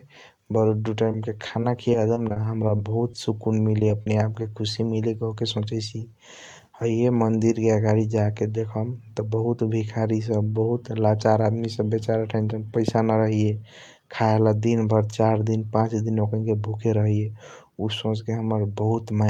। बरु दु टाइम के खाना खियां दें त हाम्रा बहुत सुकून मिली अपने आप के खुसी मिली कहके सोचैसि हैया मंदिर के आगड़ी जाके देखम त बहुत भिकारी सब बहुत लाचार आदमी सब । बेचार थाई जॉन थाई पैसा न रहैया खाया ला दिन भर चार दिन पाच दिन भूके रहिया उ सोच के हाम्रा बहुत माय